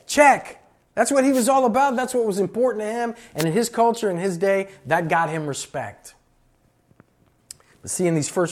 check. That's what he was all about. That's what was important to him. And in his culture, in his day, that got him respect. But see, in these first